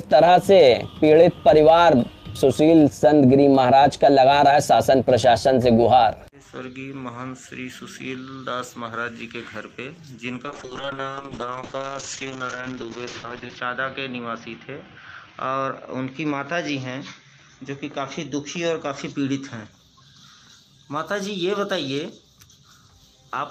तरह से पीड़ित परिवार सुशील संत गिरी महाराज का लगा रहा है शासन प्रशासन से गुहार स्वर्गीय महान श्री सुशील दास महाराज जी के घर पे जिनका पूरा नाम गांव का शिव नारायण दुबे था जो चादा के निवासी थे और उनकी माता जी हैं जो कि काफ़ी दुखी और काफ़ी पीड़ित हैं माता जी ये बताइए